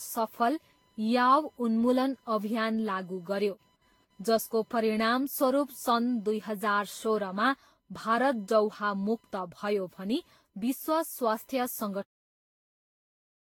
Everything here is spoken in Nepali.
सफल याव उन्मूलन अभियान लागु गऱ्यो जसको परिणामस्वरुप सन् दुई हजार सोह्रमा भारत जौहामुक्त भयो भनी विश्व स्वास्थ्य सङ्गठनद्वारा प्रमाणीकरण